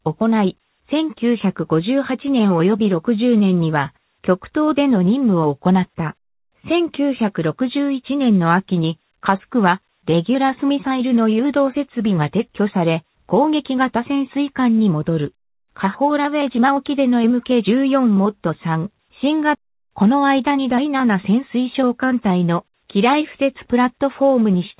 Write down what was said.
行い、1958年及び60年には極東での任務を行った。1961年の秋にカスクはレギュラスミサイルの誘導設備が撤去され、攻撃型潜水艦に戻る。カホーラウェイ島沖での MK14 モッド3、新型。この間に第7潜水小艦隊の機雷敷設プラットフォームに指